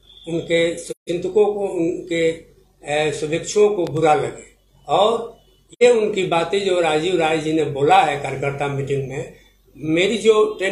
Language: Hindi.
उनके शुभचिंतकों को उनके शुभेच्छुओं को बुरा लगे और ये उनकी बातें जो राजीव राय जी ने बोला है कार्यकर्ता मीटिंग में मेरी जो